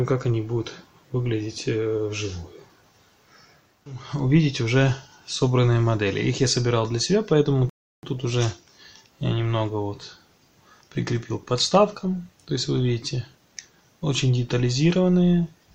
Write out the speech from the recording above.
как они будут выглядеть э, вживую увидеть уже собранные модели. Их я собирал для себя, поэтому тут уже я немного вот прикрепил к подставкам. То есть вы видите, очень детализированные.